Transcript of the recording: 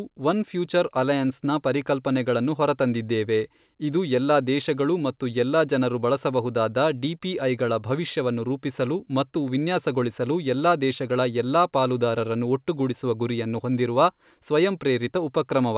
One future alliance ನ ಪರಿಕಲ್ಪನೆಯನ್ನು ಹೊರತಂದಿದ್ದೇವೆ, ಇದು ಎಲ್ಲಾ ದೇಶಗಳು ಮತ್ತು ಎಲ್ಲಾ ಜನರು ಬಳಸಬಹುದಾದ ಡಿಪಿಐಗಳ ಭವಿಷ್ಯವನ್ನು ರೂಪಿಸಲು ಮತ್ತು ವಿನ್ಯಾಸಗೊಳಿಸಲು ಎಲ್ಲಾ ದೇಶಗಳ ಎಲ್ಲಾ ಪಾಲುದಾರರನ್ನು ಒಟ್ಟುಗೂಡಿಸುವ ಗುರಿಯನ್ನು ಹೊಂದಿರುವ ಸ್ವಯಂಪ್ರೇರಿತ ಉಪಕ್ರಮವಾಗಿದೆ.